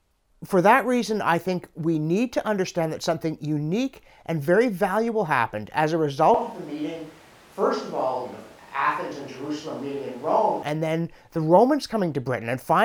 for that reason, I think we need to understand that something unique and very valuable happened as a result of the meeting first of all, you know, Athens and Jerusalem meeting in Rome, and then the Romans coming to Britain and finding